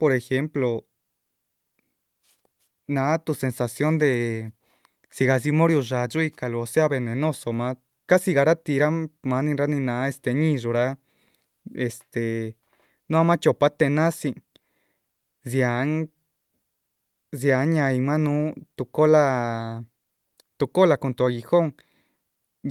por ejemplo, náha tu sensasión de dzigadzi móho riu dxádxu yíhcaluh o sea venenosomah casi garatih ramah maninraa nin náha este. ñísh´uraa este núhuamha chiopa tenazin dziahán dziahán ñáhaayinmah núhu tuh cola cun tuh aguijón